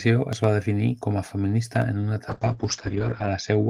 es va definir com a feminista en una etapa posterior a la seua